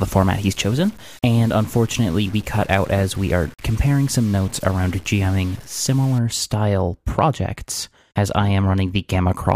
the format he's chosen. And unfortunately, we cut out as we are comparing some notes around GMing similar style projects. As I am running the Gamma Crawl